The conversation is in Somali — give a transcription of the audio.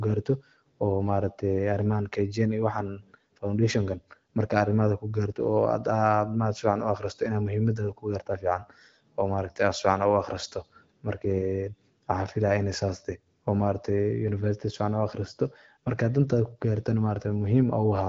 kartoh oo maaragtay aremahan , foundation inta arimaha ku Gartoh aa suficanbu aqharisatah aremaha kugu yartahoo fican oo maaragtay sufican u aqharisatah mxa feelayoh inay sas tahay maaragtay university sufican u aqharisatah marka dantas ku Gartoh muhim AA u